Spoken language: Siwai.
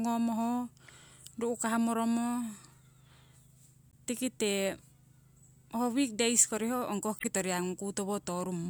ngongomo ho, ru'kah moromo, tikite ho wik deis kori ho ong koh kitoriya ngung kutowo torummo